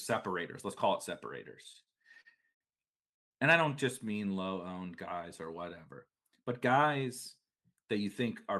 separators. Let's call it separators. And I don't just mean low owned guys or whatever, but guys that you think are